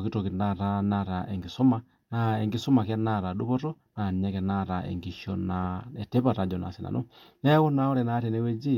toki nata enkisuma naa enkisuma ake naata dupoto naa ninye ake naata enkishon etipat ajoo sii nanu. Neeku naa ore teneweji